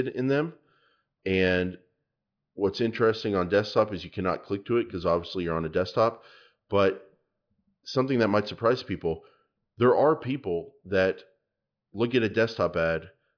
in them, and What's interesting on desktop is you cannot click to it because obviously you're on a desktop. But something that might surprise people there are people that look at a desktop ad,